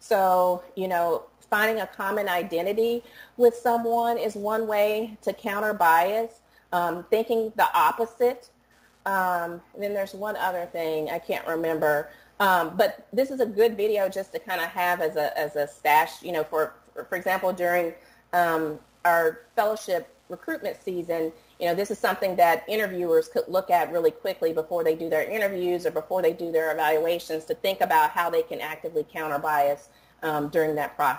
So, you know, finding a common identity with someone is one way to counter bias um, thinking the opposite. Um, then there's one other thing I can't remember, um, but this is a good video just to kind of have as a as a stash. You know, for for example, during um, our fellowship recruitment season, you know, this is something that interviewers could look at really quickly before they do their interviews or before they do their evaluations to think about how they can actively counter bias um, during that